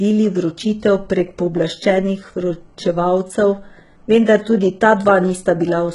vročitev prek pooblaščenih vročevalcev, vendar tudi ta dva nista bila